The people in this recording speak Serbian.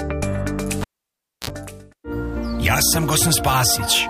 sam Gosan Spasić,